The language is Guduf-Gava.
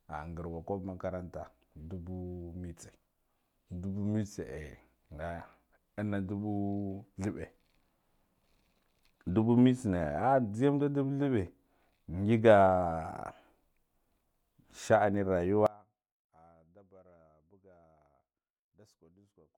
Ah ngarwa kaɓ makaranta duba mtse dubu mts eh nga ina dubu ih eɓɓe dubu mits na ah ɗhiyem da dab yjeɓɓ ngiga sha ani rayuwa ta ah da bara buga da susdu sukwa